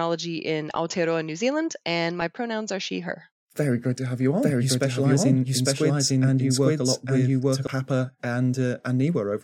Technology in Aotearoa, New Zealand, and my pronouns are she, her very good to have you on. You specialize in, in squids and you work a lot with Te Papa and, uh, and Niwa over